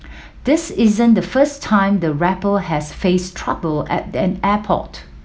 this isn't the first time the rapper has faced trouble at an airport